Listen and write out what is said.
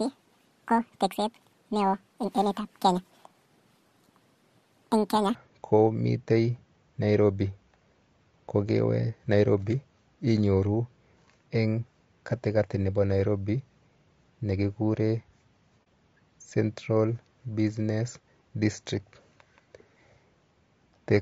ko tekset neo eng emetap Kenya. Eng Kenya komite Nairobi. Kokewe Nairobi inyoru eng katikati nepo Nairobi nekikure central business district.